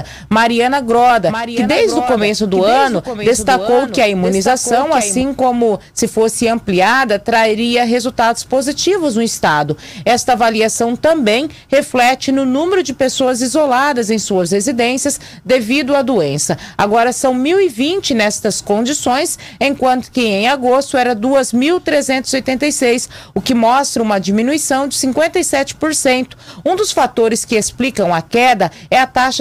Mariana Groda, que desde o começo do ano destacou que a imunização, assim como se fosse ampliada, traria resultados positivos no estado. Esta avaliação também reflete no número de pessoas isoladas em suas residências devido à doença. Agora são 1.020 nestas condições, enquanto que em agosto era 2.386, o que mostra uma diminuição de 57%. Um dos fatores que explicam a queda é a taxa